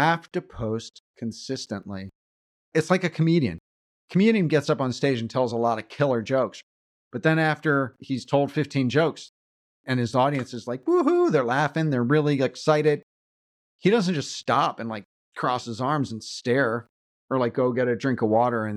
have to post consistently. It's like a comedian. Comedian gets up on stage and tells a lot of killer jokes. But then after he's told 15 jokes and his audience is like, woohoo, they're laughing, they're really excited. He doesn't just stop and like cross his arms and stare or like go get a drink of water and